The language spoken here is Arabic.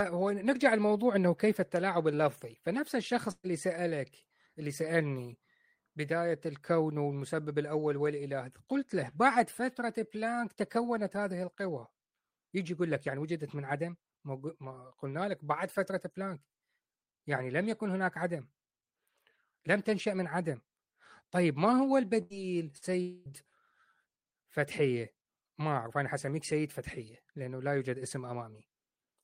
نرجع الموضوع انه كيف التلاعب اللفظي فنفس الشخص اللي سالك اللي سالني بدايه الكون والمسبب الاول والاله قلت له بعد فتره بلانك تكونت هذه القوى يجي يقول لك يعني وجدت من عدم ما قلنا لك بعد فتره بلانك يعني لم يكن هناك عدم لم تنشا من عدم طيب ما هو البديل سيد فتحيه ما اعرف انا حسميك سيد فتحيه لانه لا يوجد اسم امامي